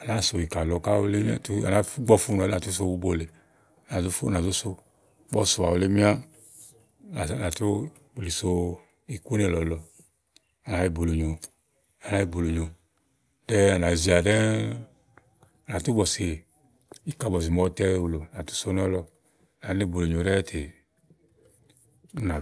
à nàáa sò ìkà lɔ ká wulé úni à nà tú à nàígbɔ ɔwɔ funù wulé úni à tú so bubo lèe ú nà zó fu à nà zó sò. Ígbɔ ɔwɔ sòà wulé míá ása à nà tú yili so ikúnè lɔlɔ. Úni à nàá yi bùulùnyo úni, à nàá yi bùulùnyo ɖɛ́ɛ́ à nà yizeà ɖɛ́ɛ à nà tú tú bɔ̀sì, ìkàbɔ̀sì màa ɔwɔ tɛ wùlò àtu so nɔ̀lɔ à nàá ni bùulùnyo ɖɛ́ɛ tè ú nà